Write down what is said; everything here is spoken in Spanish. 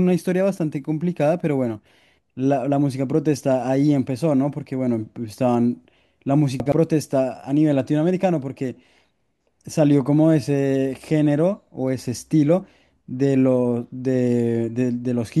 una historia bastante complicada, pero bueno, la, la música protesta ahí empezó, ¿no? Porque bueno, estaban la música protesta a nivel latinoamericano porque salió como ese género o ese estilo de, los de, de- de los